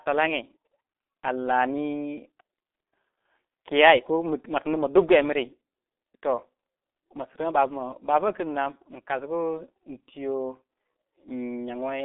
twalange loni kiaye duh guei bri ma ya in anguwei